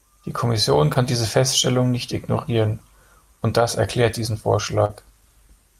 Die Kommission kann diese Feststellungen nicht ignorieren, und das erklärt diesen Vorschlag.